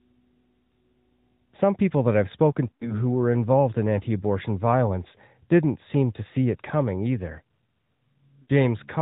Some people that I've spoken who were involved in anti abortion violence didn't seem to see it coming either. James